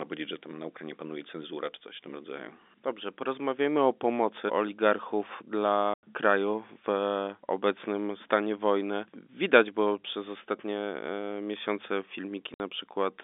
powiedzieć, że tam na Ukrainie panuje cenzura czy coś w tym rodzaju. Dobrze, porozmawiamy o pomocy oligarchów dla kraju w obecnym stanie wojny. Widać było przez ostatnie e, miesiące filmiki na przykład